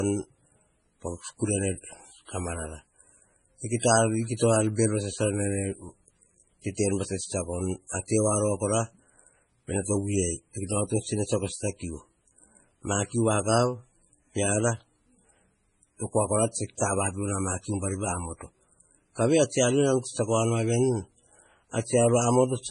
pa kure ne tama rara. Kita ta ar bero sasa nene tete nu pats tsetseako nu, a tevoa kora pene to vui ei. Kita onoto tsene tsiako sasa ta kiu. Ma kiu vakavi peara, o kora ta ta vapivu nor ama kiu buar veri amoto. Ka vei a tsi ar vi, nemam tsetseako voa noma veni, tsi ar amoto,